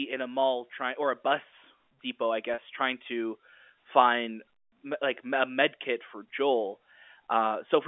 in a mall trying or a bus depot, I guess, trying to find like a med kit for Joel. Uh, so if